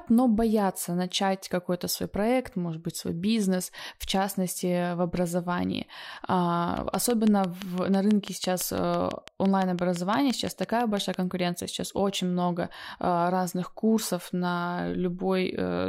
но боятся начать какой-то свой проект, может быть, свой бизнес, в частности, в образовании? А, особенно в, на рынке сейчас э, онлайн-образования, сейчас такая большая конкуренция, сейчас очень много э, разных курсов на любой э,